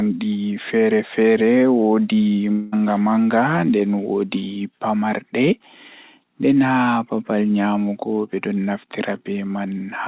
mi heɓi sa'a masin kannjum woni Ko ɓeɓe woni ngam miɗo njogii warta, ɗum ɓurɗo laabi yimɓe, ngam jeydi taƴre kala so tawii mi